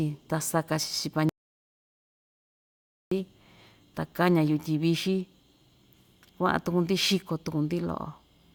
ta saka‑chi chii pañela ta kaña yutyi vixi kua'an tuku‑ndi xiko tuku‑ndi lo'o